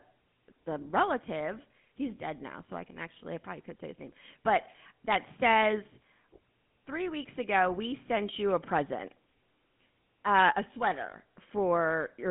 the relative he's dead now so i can actually i probably could say his name but that says three weeks ago we sent you a present uh, a sweater for your